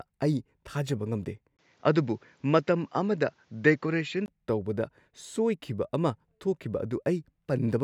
ꯑꯩ ꯊꯥꯖꯕ ꯉꯝꯗꯦ, ꯑꯗꯨꯕꯨ ꯃꯇꯝ ꯑꯃꯗ ꯗꯦꯀꯣꯔꯦꯁꯟ ꯇꯧꯕꯗ ꯁꯣꯏꯈꯤꯕ ꯑꯃ ꯊꯣꯛꯈꯤꯕ ꯑꯗꯨ ꯑꯩ ꯄꯟꯗꯕ